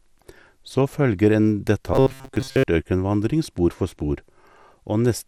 Så følger en detaljfokusert ørkenvandring spor for spor, og nesten